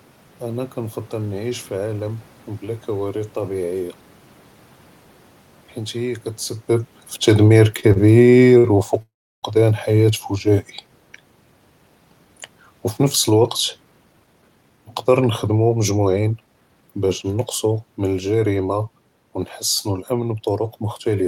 אַנָא כַּנְפַדֵּל נְעַיֵּש פִּעָלַם בְּלַא קְוָארְת טְבִיעִיָּה, חֵית הִי כַּתְסַבַּב פִּתַּדְמִיר כְּבִּיר וּפִקְדַאן חַיַאת פַּגַ'אִי, וּפִנְפְס אֶלְווַקְת, נְקְדְּרוּ נְחַדְּמוּ מְגַ'מוּעִין בַּאש נְקַצְּרוּ מִן אֶלְגְּרִימָה וְנְחַסְּנוּ אֶלְאַמְן בְּטְרֻק מֻכְתַּלֵפָה.